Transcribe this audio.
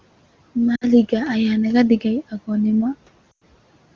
Malak aya nakadigey aagoma.